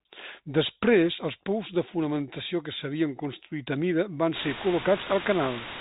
Després els pous de fonamentació que s'havien construït a mida van ser col·locats al canal.